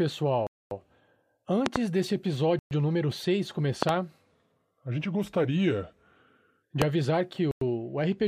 pessoal! Antes desse episódio número 6 começar, a gente gostaria de avisar que o RPG